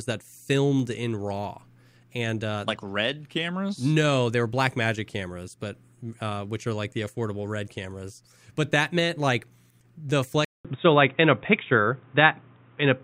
that filmed in RAW, and uh, like red cameras. No, they were Blackmagic cameras, but uh, which are like the affordable red cameras. But that meant like the flexible. So like in a picture that in a